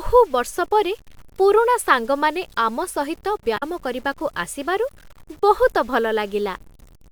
ବହୁ ବର୍ଷ ପରେ ପୁରୁଣା ସାଙ୍ଗମାନେ ଆମ ସହିତ ବ୍ୟାୟାମ କରିବାକୁ ଆସିବାରୁ ବହୁତ ଭଲ ଲାଗିଲା।